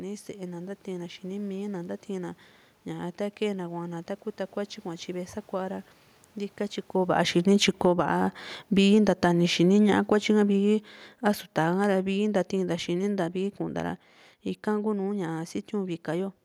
sée na ntatina xini mi´na ntatina ña ta kee na kuana taku takuatyi kuatyi ve´e sakua ra ka tyi ko´vaxini tyi ko´vaa vii ntatani xini ñà´a kuatyi a su tà´a ra vii ntatinta xini nta vii kunta ika kunu ña sitiun vika yo.